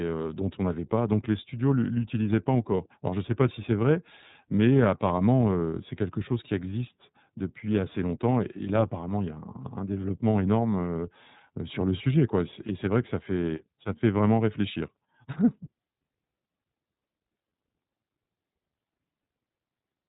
euh, dont on n'avait pas. Donc les studios l- l'utilisaient pas encore. Alors je sais pas si c'est vrai, mais apparemment euh, c'est quelque chose qui existe depuis assez longtemps. Et, et là, apparemment, il y a un, un développement énorme. euh, euh, sur le sujet, quoi. C- Et c'est vrai que ça fait, ça fait vraiment réfléchir.